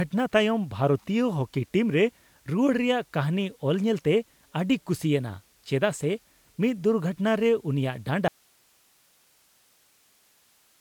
ᱛᱟᱭᱚᱢ ᱵᱷᱟᱨᱚᱛᱤᱭᱚ hockey team ᱨᱮ ᱨᱩᱣᱟᱹᱲ ᱨᱮᱭᱟᱜ ᱠᱟᱹᱦᱱᱤ ᱚᱞ ᱧᱮᱞᱛᱮ ᱟᱹᱰᱤᱭ ᱠᱩᱥᱤᱭᱮᱱᱟ, ᱪᱮᱫᱟᱜ ᱥᱮ ᱢᱤᱫ ᱫᱩᱨᱜᱷᱚᱴᱱᱟ ᱨᱮ ᱩᱱᱤᱭᱟᱜ ᱰᱟᱸᱰᱟ